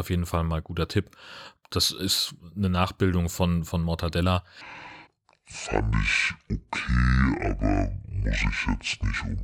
auf jeden Fall mal. Guter Tipp. Das ist eine Nachbildung von, von Mortadella. Fand ich okay, aber muss ich jetzt nicht